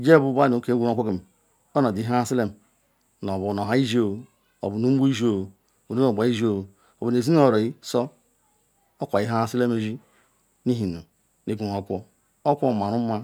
jibu badu ke nqwuru okwukwo onaly halezilam obu nuaha nzi obu nu nbu nzioo obu nhe inogbo nzioo obu nezinu oro, so okwa hahas ilaim azi ihena nu iqwuru okumkwo okwukwo maruma